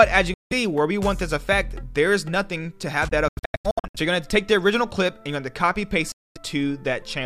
as you see, where we want this effect, there is nothing to have that effect on. So you're going to take the original clip and you're going to copy paste to that channel.